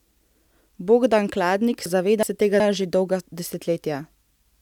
Bogdan Kladnik se tega zaveda že dolga desetletja.